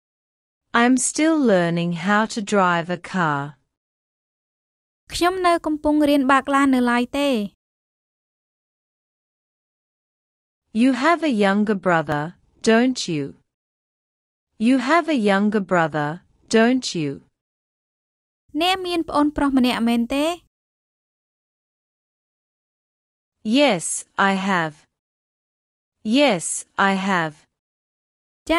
I'm still learning how to drive a car. ខ្ញុំនៅកំពុងរៀនបើកឡាននៅឡើយទេ You have a younger brother, don't you? You have a younger brother, don't you? អ្នកមានប្អូនប្រុសម្នាក់មែនទេ Yes, I have. Yes I have ច